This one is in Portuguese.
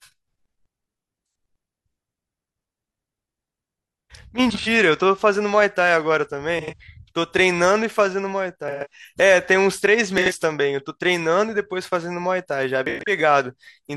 Mentira, eu tô fazendo Muay Thai agora também. Tô treinando e fazendo Muay Thai. É, tem uns três meses também. Eu tô treinando e depois fazendo Muay Thai, já é bem pegado.